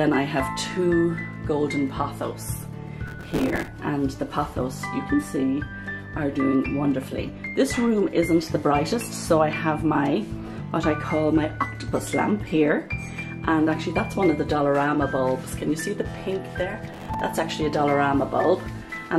I have two golden pothos here and the pothos you can see are doing wonderfully. This room isn't the brightest so I have my what I call my octopus lamp here and actually that's one of the Dollarama bulbs. Can you see the pink there? That's actually a Dollarama bulb and